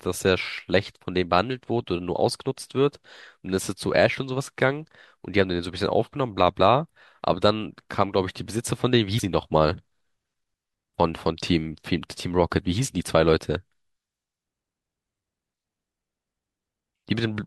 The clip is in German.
dass er schlecht von denen behandelt wurde oder nur ausgenutzt wird. Und dann ist er zu Ash und sowas gegangen und die haben den so ein bisschen aufgenommen, bla bla. Aber dann kam, glaube ich, die Besitzer von denen, wie hießen die nochmal? Von, von Team, Team Rocket, wie hießen die zwei Leute? Die mit den